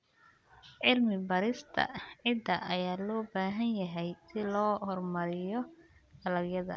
Cilmi-baarista ciidda ayaa loo baahan yahay si loo horumariyo dalagyada.